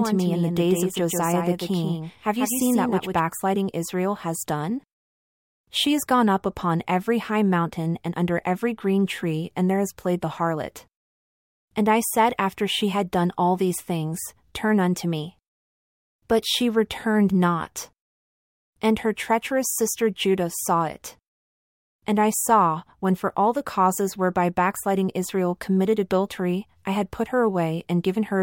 unto me in the days of Josiah the king, Have you seen that which backsliding Israel has done? She is gone up upon every high mountain and under every green tree, and there has played the harlot. And I said after she had done all these things, Turn unto me. But she returned not. And her treacherous sister Judah saw it. And I saw, when for all the causes whereby backsliding Israel committed adultery, I had put her away and given her